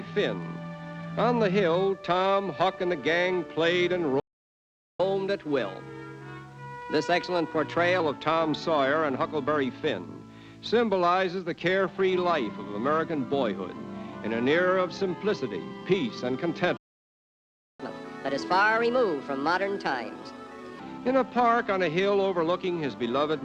Finn. On the hill, Tom, Huck, and the gang played and roamed at will. This excellent portrayal of Tom Sawyer and Huckleberry Finn symbolizes the carefree life of American boyhood in an era of simplicity, peace, and contentment that is far removed from modern times. In a park on a hill overlooking his beloved